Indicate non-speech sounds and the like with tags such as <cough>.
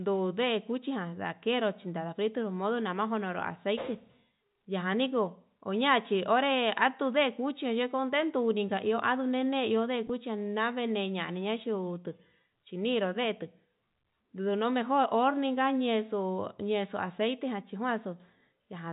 nuu deen cuchiga ndakero nada fritonro modo najan ndukujax <noise> aceite yajaniko, oñachi onré atuu deen cuchi onde tunde ta iho há nunene iho nde cuchi navene ñani ñaxhi yutu xhiniro deen nduni mejor ornika, ñexo ñexo aceite chinjuanxu